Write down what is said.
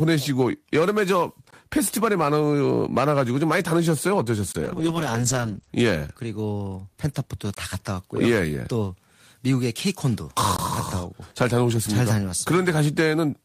보내시고 여름에 저 페스티벌이 많아 많아가지고 좀 많이 다니셨어요? 어떠셨어요? 뭐 이번에 안산 예 그리고 펜타포트 다 갔다 왔고요. 예, 예. 또 미국의 케이콘도 아, 갔다 오고 잘 다녀오셨습니까? 잘 다녀왔습니다. 그런데 가실 때는